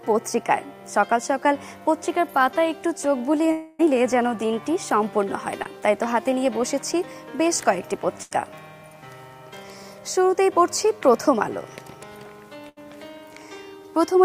পত্রিকায় সকাল সকাল পত্রিকার পাতা একটু চোখ বুলিয়ে নিলে যেন দিনটি সম্পূর্ণ হয় না তাই তো হাতে নিয়ে বসেছি বেশ কয়েকটি পত্রিকা শুরুতেই পড়ছি প্রথম আলো প্রথম